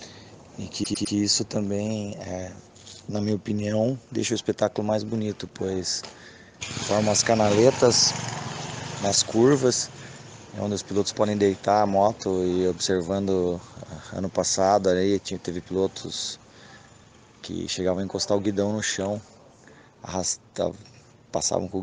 E que isso também, é, na minha opinião, deixa o espetáculo mais bonito, pois forma as canaletas nas curvas é onde os pilotos podem deitar a moto e observando ah, ano passado aí teve pilotos que chegavam a encostar o guidão no chão, passavam com o